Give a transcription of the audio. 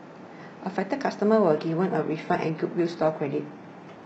affected customers were given a refund and goodwill store credit